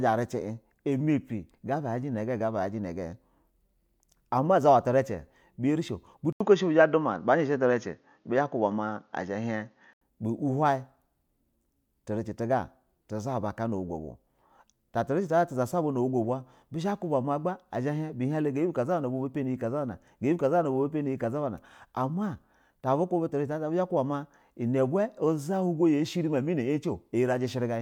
yata bɛ zha bu azha ma shilo uwɛ uruku uma mɛ ko jita a gwatan shap azhaji aricɛ gaba yaji naga ga yaji naga, amma uzowa tricɛ biyan sho ama butu bu go butu buko bizha du ma ama buza sa tiricɛ, triceɛ tuga tu zasa bizha bu kuba azha a hin buga nala ba panɛ naga ama una bu bizha shɛ ba kuba ma yaji olugu ashɛ a ha ibɛ gay a cɛ o, azha a jishiri ga